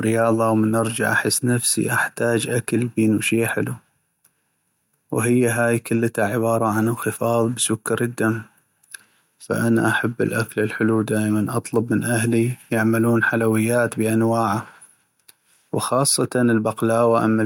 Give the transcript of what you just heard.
رياضة ومن ارجع احس نفسي احتاج أكل بينو شي حلو ، وهي هاي كلتا عبارة عن انخفاض بسكر الدم ، ف انا احب الاكل الحلو ودائماً اطلب من أهلي يعملون حلويات بانواعا ، وخاصة البقلاوة ام